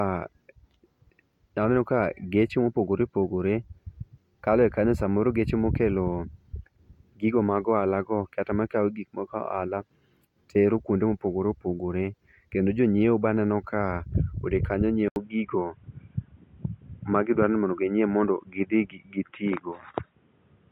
ka geche mopogore opogore kalo ga kanyo samoro geche mokelo gigo ma g ohalaa go kata makawo gik mag ohalo tero kuonde mopogore opogore, kendo jonyiewo be aneno kanyo ka odhi kanyoyo nyiewo gigo magi dwaro mondo gi nyiew gidhi gi tigo.